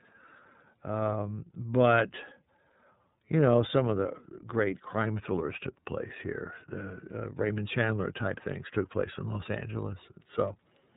Um, but you know, some of the great crime thrillers took place here. The uh, Raymond Chandler type things took place in Los Angeles. So